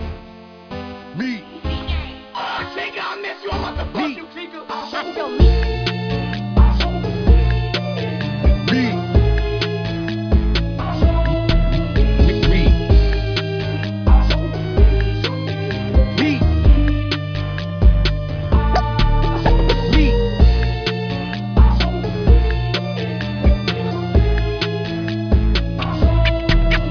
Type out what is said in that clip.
Me. DJ. Oh, Chica, I miss you. I must have fucked you,